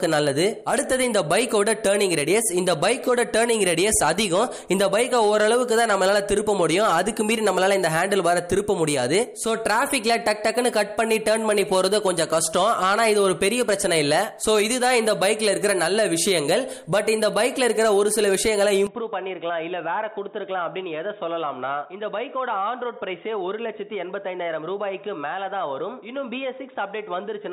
நல்லது அடுத்தது இந்த பைக்கோட டேர்னிங் ரேடியஸ் இந்த பைக்கோட டேர்னிங் ரேடியஸ் அதிகம் இந்த பைக்கை ஓரளவுக்கு தான் நம்மளால திருப்ப முடியும் அதுக்கு மீறி நம்மளால இந்த ஹேண்டில் வர திருப்ப முடியாது சோ டிராஃபிக்ல டக் டக்குன்னு கட் பண்ணி டேர்ன் பண்ணி போறது கொஞ்சம் கஷ்டம் ஆனா இது ஒரு பெரிய பிரச்சனை இல்லை ஸோ இதுதான் இந்த பைக்ல இருக்கிற நல்ல விஷயங்கள் பட் இந்த பைக்ல இருக்கிற ஒரு சில விஷயங்களை இம்ப்ரூவ் பண்ணிருக்கலாம் இல்ல வேற கொடுத்துருக்கலாம் அப்படின்னு எதை சொல்லலாம்னா இந்த பைக்கோட ஆன் ரோட் பிரைஸே ஒரு லட்சத்தி எண்பத்தைந்தாயிரம் ரூபாய்க்கு மேல தான் வரும் இன்னும் பிஎஸ் சிக்ஸ் அப்டேட் வந்துருச்சுன்னா